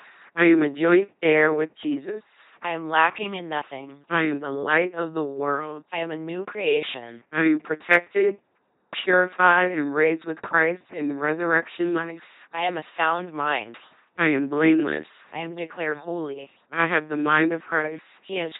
I am a joint heir with Jesus. I am lacking in nothing. I am the light of the world. I am a new creation. I am protected, purified, and raised with Christ in resurrection life. I am a sound mind. I am blameless. I am declared holy. I have the mind of Christ. He has